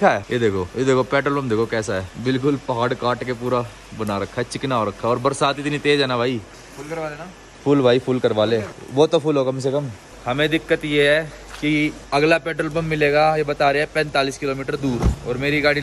है ये देखो ये देखो पेट्रोल पंप देखो कैसा है बिल्कुल पहाड़ काट के पूरा बना रखा है चिकना हो रखा है और बरसात इतनी तेज है ना भाई फुल करवा देना फुल भाई फुल करवा ले वो तो फुल हो कम से कम हमें दिक्कत ये है कि अगला पेट्रोल पंप मिलेगा ये बता रहे हैं पैंतालीस किलोमीटर दूर और मेरी गाड़ी